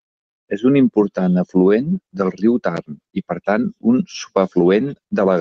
És un important afluent del riu Tarn i per tant un subafluent de la